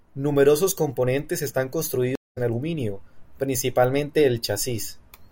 Numerosos componentes están construidos en aluminio, principalmente el chasis.